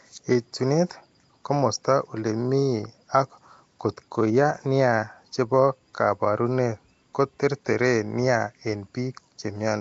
Etunet, komosta ole mi ak kotko yaa nia che po kaabarunet ko terteren nia eng' biik che mnyandos.